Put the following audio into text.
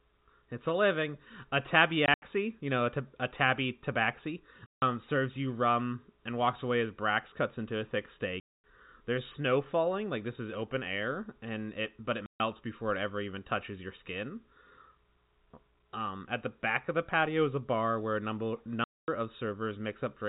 It's a living. A tabaxi, you know, a, tabby tabaxi, um, serves you rum and walks away as Brax cuts into a thick steak. There's snow falling, like this is open air, and it, but it melts before it ever even touches your skin. Um, at the back of the patio is a bar where a number number of servers mix up